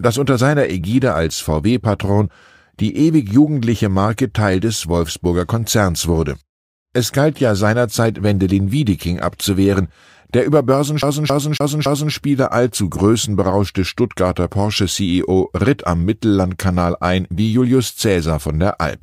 dass unter seiner Ägide als VW-Patron die ewig jugendliche Marke Teil des Wolfsburger Konzerns wurde. Es galt ja seinerzeit Wendelin Wiedeking abzuwehren, der über Börsenspiele allzu größenberauschte Stuttgarter Porsche-CEO ritt am Mittellandkanal ein wie Julius Cäsar von der Alp.